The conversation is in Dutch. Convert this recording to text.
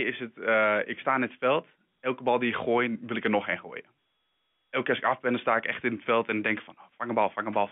is het, eh, ik sta in het veld. Elke bal die ik gooi, wil ik er nog een gooien. Elke keer als ik af ben, dan sta ik echt in het veld en denk van... Oh, vang een bal, vang een bal,